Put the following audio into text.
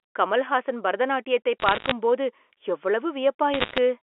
கமல்ஹாசன் பரதநாட்டியத்தை பார்க்கும் போது எவ்வளவு வியப்பா இருக்கு